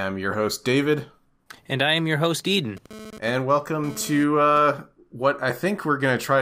your host, David. And I am your host, Eden. And welcome to uh, what I think we're going to try